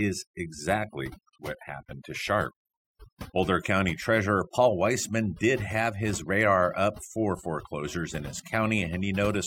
is exactly what happened to Sharp. Boulder County Treasurer Paul Weissman did have his radar up for foreclosures in his county, and he noticed